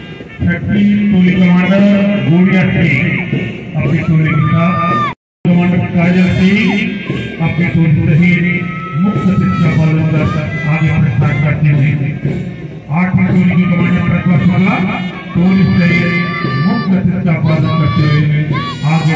छठी टोली commander Singh अपनी टोली विकास commander काजल सिंह अपनी टोली सही मुख्य शिक्षा बलों आगे प्रस्ताव करते हैं आठवीं टोली की कमांडर प्रज्वल मल्ला टोली से मुख्य शिक्षा बलों करते हुए आगे